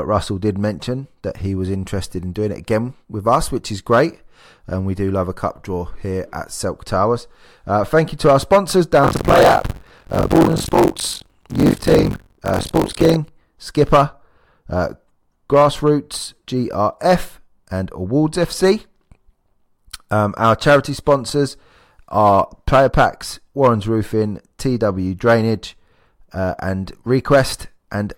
Russell did mention that he was interested in doing it again with us, which is great. And we do love a cup draw here at Selk Towers. Uh, thank you to our sponsors, Down to Play App, uh, Borden Sports, Youth Team, uh, Sports King, Skipper, uh, Grassroots, GRF, and Awards FC. Um, our charity sponsors, are player Packs, Warren's Roofing, TW Drainage, uh, and Request. And